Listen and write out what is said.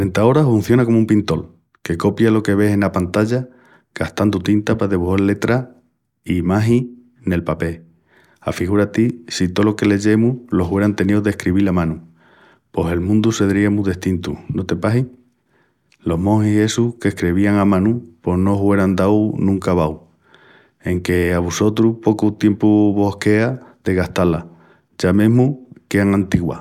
emprentaora hunciona comu un "pintol" que copia lo que ves ena pantalla, gastandu tinta pa debujal letras i imagin en el papel. Figura-ti si tolo que leyemus lo hueran teníu d'escrevil a manu. Pos el mundu sedría mu destintu, no te pahi? Los mongis essus qu'escrevían a manu pos no hueran dau nunca abau. Enque a vusotras pocu tiempu vos quea de gastá-las. Ya mesmu quean antiguás.